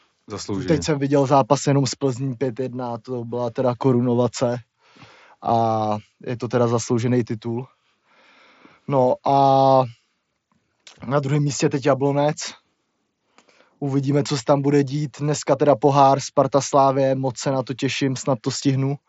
Zaslouženě. Teď jsem viděl zápas jenom z Plzní 5-1, to byla teda korunovace a je to teda zasloužený titul. No a na druhém místě teď Jablonec. Uvidíme, co se tam bude dít. Dneska teda pohár Sparta Slávě, moc se na to těším, snad to stihnu.